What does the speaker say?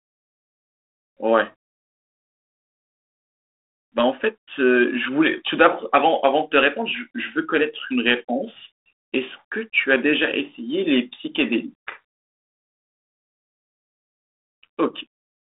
Ouais. Bah, en fait, euh, je voulais, tout d'abord, avant, avant de te répondre, je, je veux connaître une réponse. Est-ce que tu as déjà essayé les psychédéliques? Ok.